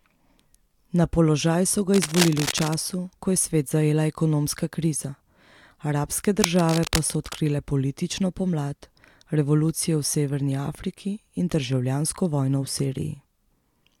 Na položaj so ga izvolili v času, ko je svet zajela ekonomska kriza, arabske države pa so odkrile politično pomlad, revolucije v severni Afriki in državljansko vojno v Siriji.